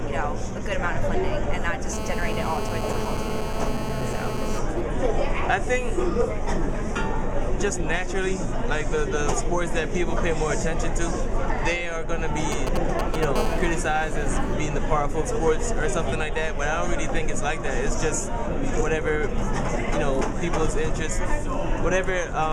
you know a good amount of funding and not just generate it all towards the football team. So I think just naturally, like the, the sports that people pay more attention to, they are going to be, you know, criticized as being the powerful sports or something like that. But I don't really think it's like that. It's just whatever, you know, people's interests, whatever um,